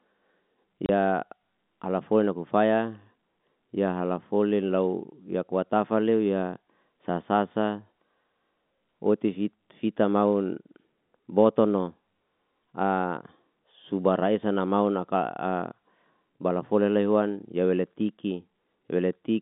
ya alafono kufaya ya hala fole lau ya kuatafa leo ya sa sa sa ote fit fita maun boton no a subaraisa na mau naka a bala folen lehwan yawaletiki waletiki